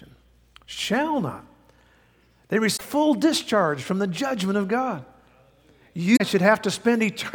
Shall not. They receive full discharge from the judgment of God. You should have to spend